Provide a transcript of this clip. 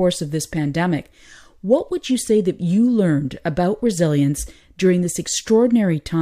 course of this pandemic, what would you say that you learned about resilience during this extraordinary time